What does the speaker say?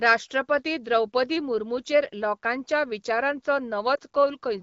राष्ट्रपती द्रौपदी मुर्मूचेर लोकांच्या विचारांचो नवोच कौल खंयचो